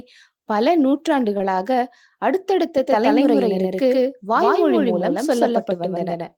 பல நூற்றாண்டுகளாக அடுத்தடுத்த தலைமுறையினருக்கு வாய்மொழி மூலம் சொல்லப்பட்டு வந்தன